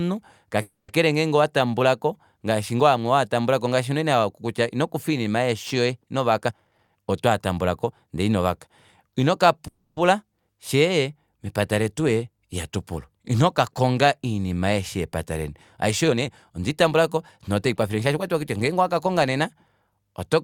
omunhu kakele ngenge owatambulako ngaashi ngoo amwe waatambulako ngaashi unene kutya inokufa oinima ihefi yoye inovaka otwaa tambulako ndee inovaka inokapula fyee epatala letu ihatupulu inokakonga oinima ihefi yepataleni aishe oyo nee ondeitambulako notaikwafelenge shaashi okwati kutya ngenge owa kakonga nena